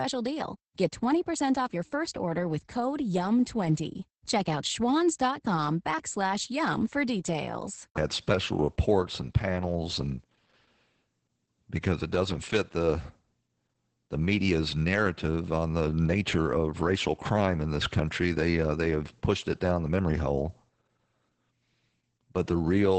special deal. Get 20% off your first order with code YUM20. Check out schwans.com backslash yum for details. Had special reports and panels and because it doesn't fit the the media's narrative on the nature of racial crime in this country, they uh, they have pushed it down the memory hole but the real